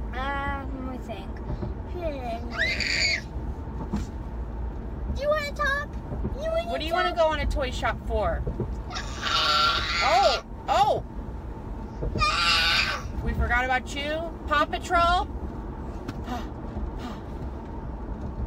Um, let me think. do you want to talk? You what do you want to go on a toy shop for? What about you? Paw Patrol?